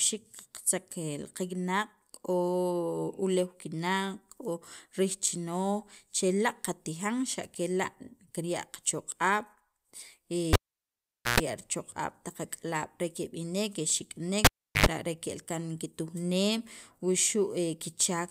qatzaq li kikinaq', k'o uleew kinaq' k'o rij chinooj che laaq' qatijan xa' kela' kirya' qachoq'ab' kirya' richoq'a'b' taq ak'alaab' re keb'inek, kexik'nek xaqara' re ke'l kaan kitujneem wuxu' kichaak